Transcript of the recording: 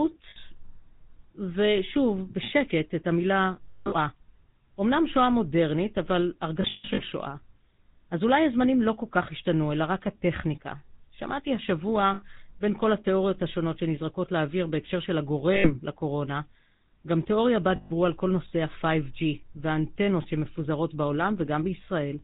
ושוב, בשקט, את המילה שואה. אמנם שואה מודרנית, אבל הרגשה של שואה. אז אולי הזמנים לא כל כך השתנו, אלא רק הטכניקה. שמעתי השבוע, בין כל התיאוריות השונות שנזרקות לאוויר בהקשר של הגורם לקורונה, גם תיאוריה בה דיברו על כל נושא ה-5G והאנטנות שמפוזרות בעולם וגם בישראל.